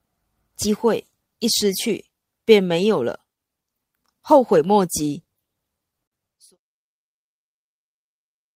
机会一失去便没有了，后悔莫及。所以你现在能做的，